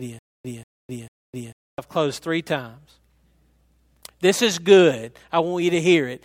media, I've closed three times. This is good. I want you to hear it.